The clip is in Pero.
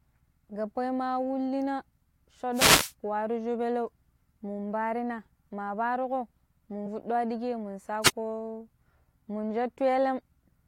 gappai ma wullina sho doƙ wari sho beleu, mun barina ma baraƙo mun fuddu wa diƙƙei mun sako mun jattu yalam